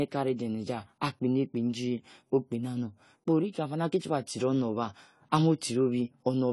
ekat ejen eja, akpima ekpin nji we okpina ano. Kpe ori ka fan, achibhe atit-a ono obha, auro tit obhi, ono